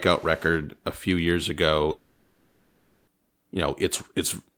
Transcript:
record a few years ago, you know, it's it's